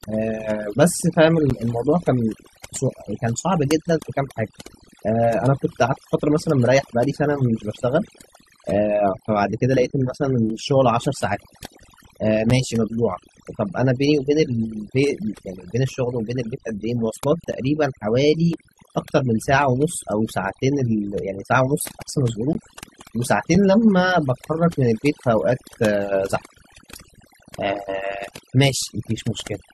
آه، بس فاهم ال- الموضوع كان سو- كان صعب جدا في كام حاجه آه، انا كنت قعدت فتره مثلا مريح بقالي سنه مش بشتغل آه، فبعد كده لقيت ان مثلا الشغل 10 ساعات آه، ماشي مبلوعه طب انا بيني وبين البيت يعني بين الشغل وبين البيت قد ايه مواصلات تقريبا حوالي اكتر من ساعه ونص او ساعتين ال... يعني ساعه ونص في احسن الظروف وساعتين لما بتحرك من البيت في اوقات آه، زحمه آه، ماشي مفيش مشكله